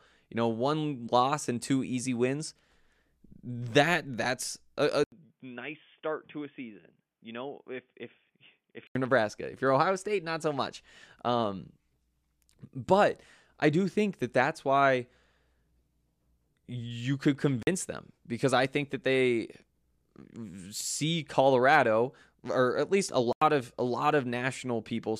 You know, one loss and two easy wins. That that's a, a nice start to a season. You know, if if if you're Nebraska, if you're Ohio State, not so much. Um, but I do think that that's why you could convince them because I think that they see Colorado or at least a lot of a lot of national people